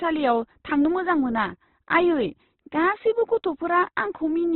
फरायसालियाव थांनो मोजां मोना, आइयै। गासैबो गथ'फोरा आंखौ